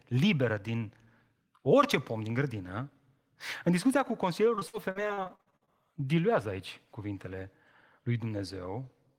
liberă din orice pom din grădină, în discuția cu consilierul său, femeia diluează aici cuvintele lui Dumnezeu,